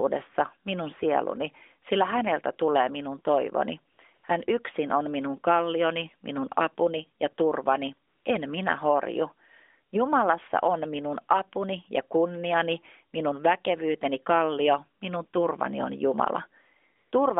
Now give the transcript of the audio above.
minun sieluni, sillä häneltä tulee minun toivoni. Hän yksin on minun kallioni, minun apuni ja turvani. En minä horju. Jumalassa on minun apuni ja kunniani, minun väkevyyteni kallio, minun turvani on Jumala. Turvatkaa